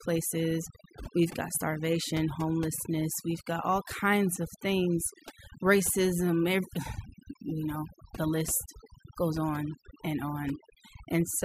places. We've got starvation, homelessness. We've got all kinds of things, racism, every, you know, the list goes on and on. And